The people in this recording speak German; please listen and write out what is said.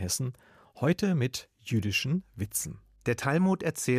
Hessen, heute mit jüdischen Witzen. Der Talmud erzählt